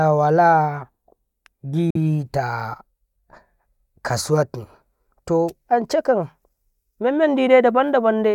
nawala giita kasuwandum toh ancekam nammedi dabam dabamde